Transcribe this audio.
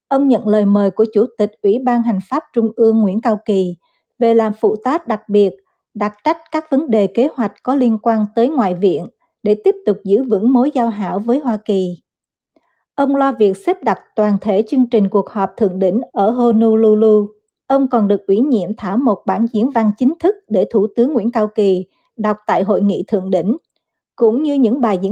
ông nhận lời mời của Chủ tịch Ủy ban Hành pháp Trung ương Nguyễn Cao Kỳ về làm phụ tá đặc biệt, đặc trách các vấn đề kế hoạch có liên quan tới ngoại viện để tiếp tục giữ vững mối giao hảo với Hoa Kỳ. Ông lo việc xếp đặt toàn thể chương trình cuộc họp thượng đỉnh ở Honolulu. Ông còn được ủy nhiệm thả một bản diễn văn chính thức để Thủ tướng Nguyễn Cao Kỳ đọc tại hội nghị thượng đỉnh, cũng như những bài diễn